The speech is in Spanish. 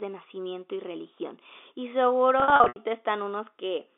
de nacimiento y religión. Y seguro ahorita están unos que